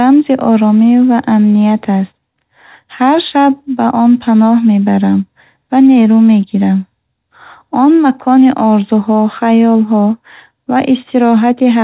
рамзи оромӣ ва амният аст. Ҳар шаб ба он паноҳ мебарам ва нерӯ мегирам. Он макони орзуҳо, хаёлҳо ва истироҳати